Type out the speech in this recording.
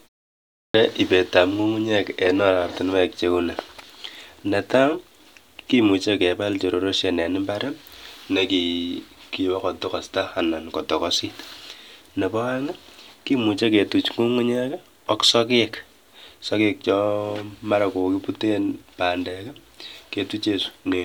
ibet ab ngungunyek en oratinwek chekile netai kemuche keba cs soil erosion cs en imbarkuyokosta anan kotokosit Nebo aeng kimuche ketuch ngungunyek AK sagek chon mara kokibuten bandek ketuchen